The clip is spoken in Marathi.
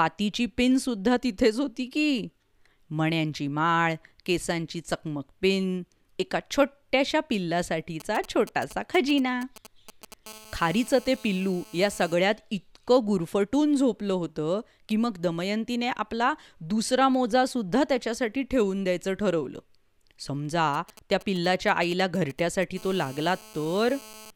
पातीची सुद्धा तिथेच होती की मण्यांची माळ केसांची चकमक पिन एका छोट्याशा पिल्लासाठीचा छोटासा खजिना खारीचं ते पिल्लू या सगळ्यात इतकं गुरफटून झोपलं होतं की मग दमयंतीने आपला दुसरा मोजासुद्धा त्याच्यासाठी ठेवून द्यायचं ठरवलं समजा त्या पिल्लाच्या आईला घरट्यासाठी तो लागला तर